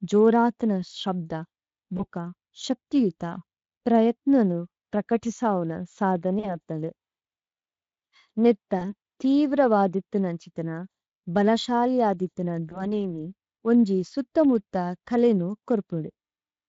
ജഉരാതന ശബദ, ബഗാ ശകതിയംത പരയതനനം പരകടിസാവന സാധനി ആതദലി। നിഥത തിവരവാധിതനം ചിതനാ, ബലശാലിയാധിതനം ദവനഇനം ഒംജി സഃതമംതാ ഖലഇനം കരപദു।